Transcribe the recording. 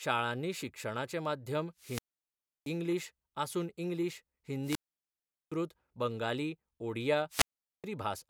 शाळांनी शिक्षणाचें माध्यम इंग्लीश आसून इंग्लीश, हिंदी, संस्कृत, बंगाली, ओडिया दुसरी भास